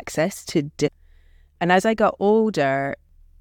access to And as I got older,